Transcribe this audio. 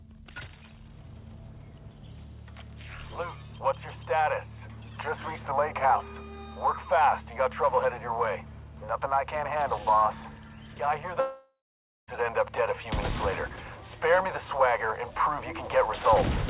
status? Just reached the lake house. Work fast, you got trouble headed your way. Nothing I can't handle, boss. Yeah, I hear that that end up dead a few minutes later. Spare me the swagger and prove you can get results.